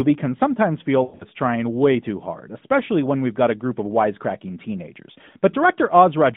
movie can sometimes feel like it's trying way too hard, especially when we've got a group of wisecracking teenagers. But director Oz